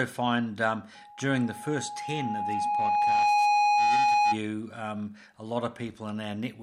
find um, during the first 10 of these podcasts, we interview um, a lot of people in our network